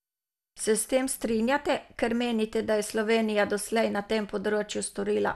Se s tem strinjate, ker menite, da je Slovenija doslej na tem področju storila